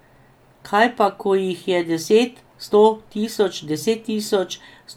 Kaj pa ko jih je deset, sto, tisoč, deset tisoč,